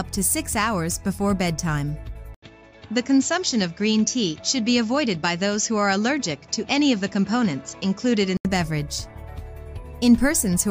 up to six hours before bedtime. The consumption of green tea should be avoided by those who are allergic to any of the components included in the beverage. In persons who